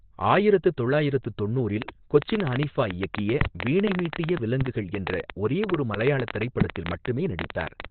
ஆயிரத்து தொள்ளாயிரத்து தொண்ணூறில் கொச்சின் ஹனிஃபா இயக்கிய வீணை மீட்டிய விலங்குகள் என்ற ஒரே ஒரு மலையாளத் திரைப்படத்தில் மட்டுமே நடித்தார்.